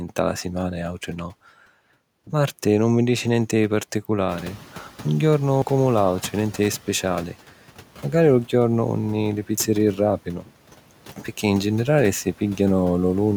nta la simana e àutri no. Marti nun mi dici nenti di particulari, un jornu comu l’àutri, nenti di speciali... Macari lu jornu unni li pizzerìi rapinu, picchì in ginirali si pìgghianu lu luni